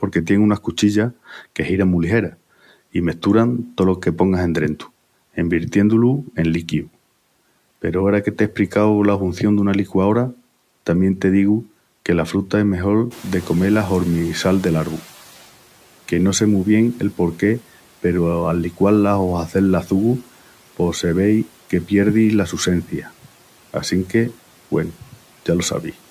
porque tien unas cuchillas que giran mu ligeras i mesturan tolo que pongas endrentu, envirtiendu-lu en líquiu. Peru ara que t'espricau la hunción duna licuaora tamién te digu que la fruta es mejol de comé-la hormi sal del arvu, que no sé mu bien el por qué peru al licuá-las o hazé-las çugu pos se vei que pierdi la su sencia, assinque, güenu, ya lo sabis.